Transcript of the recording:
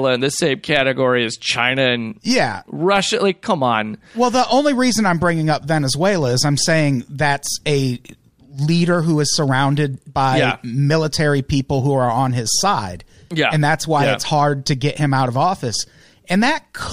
in the same category as China and yeah Russia. Like, come on. Well, the only reason I'm bringing up Venezuela is I'm saying that's a leader who is surrounded by yeah. military people who are on his side. Yeah, and that's why yeah. it's hard to get him out of office. And that